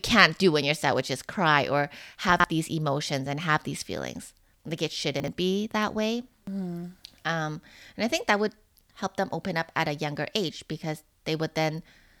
can't do when you're sad, which is cry or have these emotions and have these feelings. Like it shouldn't be that way. Mm. Um, and I think that would help them open up at a younger age because they would then,